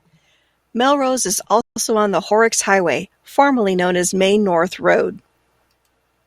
Melrose is also on the Horrocks Highway, formerly known as Main North Road.